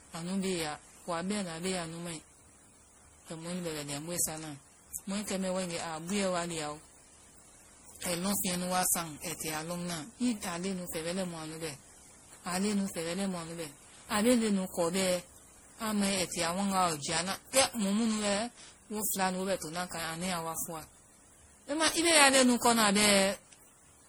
anui bee ya, kowa bɛna bee anu mai, kɛ mɔɛ bɛ wɛ liamoe sana, mɔɛ kɛ mɛɛ waegee aa buɛwa lia oo, ɛi lɔŋfeŋɛ nu wa saŋ ɛi tia lɔŋ na. I a leŋɛ nu fɛɛ wɛ lɛi mu anu bɛ, a leŋɛ nu fɛɛ wɛ lɛimu anu bɛ, a bee leŋɛ nu kɔ bɛɛ, a mae ai ti a waŋga lɔ jia na, kɛ mɔ mu bɛɛ wo fɛla nu bɛna laŋɛ ani ya wa fɔa. bɛma i bee ya leŋɛ kona bɛɛ,